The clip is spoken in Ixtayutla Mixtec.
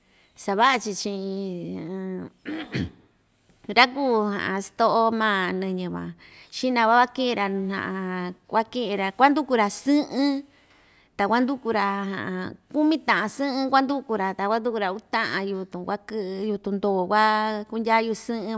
Sava'a‑chi chi'in ra‑kuu sto'o maa nɨñɨ van xi'na vaki'in‑ra kuaki'in‑ra kuanduku‑ra sɨ'ɨn ta kuanduku‑ra kumi ta'an sɨ'ɨn kuanduku‑ra ta kuanduku‑ra uta'an yutun kuakɨ'ɨ yutun ndo kua kundya yu'u sɨ'ɨn